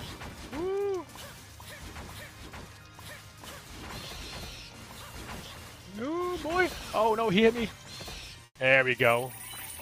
Ooh. Ooh, boy! Oh, no, he hit me! There we go.